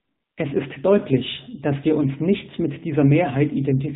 Es ist deutlich, dass wir uns nicht mit dieser Mehrheit identifizieren